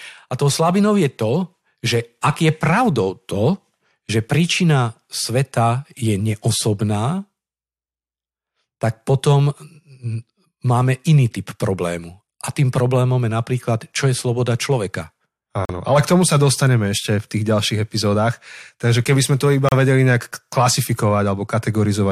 A tou slabinou je to, že ak je pravdou to, že príčina sveta je neosobná, tak potom máme iný typ problému. A tým problémom je napríklad, čo je sloboda človeka. Áno, ale k tomu sa dostaneme ešte v tých ďalších epizódach. Takže keby sme to iba vedeli nejak klasifikovať alebo kategorizovať